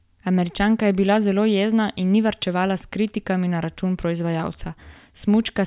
Američanka je bila zelo jezna in ni varčevala s kritikami na račun proizvajalca: "Smučka